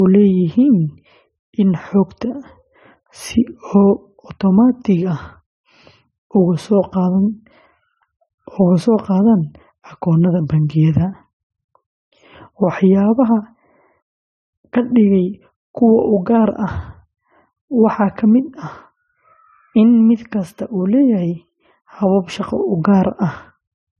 u leeyihiin in xogta si otomaatig ah uga soo qaadaan akoonnada bangiyada. Waxyaabaha ka dhigaya kuwo u gaar ah waxaa kamid ah in mid kasta uu leeyahay hab shaqo oo gaar ah,